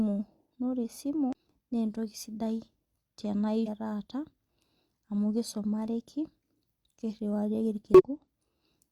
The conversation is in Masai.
esimu tena ee taa amu kisumaraki naa